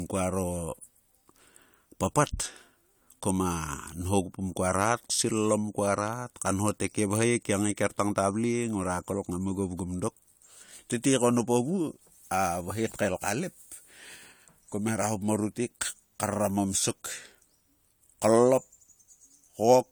kuaro papat. koma nho ogu pum kua rat. ksillom kua rat. ka nho te ke vhae ke ngaker tang a vle ngora kol kngam oguo vgum dok. Tete ko noup o vuo a vhae tkael ka lep. kom hera hop morutek karram o msok. koolop. kgo